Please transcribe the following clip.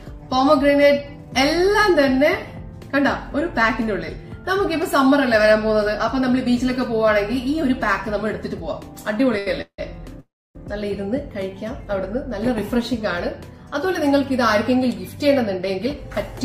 pomegranate എല്ലാം തന്നെ കണ്ട ഒരു പാക്കിന്റെ ഉള്ളിൽ നമുക്കിപ്പോ സമ്മർ അല്ലേ വരാൻ പോകുന്നത് അപ്പൊ നമ്മൾ ബീച്ചിലൊക്കെ പോവാണെങ്കിൽ ഈ ഒരു പാക്ക് നമ്മൾ എടുത്തിട്ട് പോവാം അടിപൊളിയല്ലേ നല്ല ഇരുന്ന് കഴിക്കാം അവിടുന്ന് നല്ല റിഫ്രഷിംഗ് ആണ് അതുപോലെ നിങ്ങൾക്ക് ഇത് ആർക്കെങ്കിലും ഗിഫ്റ്റ് ചെയ്യണമെന്നുണ്ടെങ്കിൽ പറ്റിയ